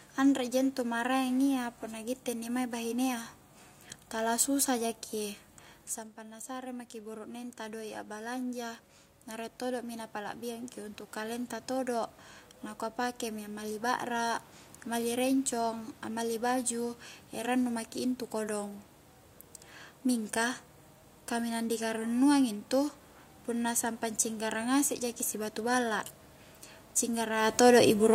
Anre ja intu maraeng iya punna kitte inni mae bahinea tala susa jaki sampang na sare maki burukneng ta doik a'balanja na rie todo mi na palla'biang ki untuk kaleng ta todo' nakua pake mi ammali ba'ra ammali rencong, ammali baju, erannu maki intu kodong mingka kaminang dikarannuang intu punna sampang cinggara ngasek jaki si batu balla cinggara todo i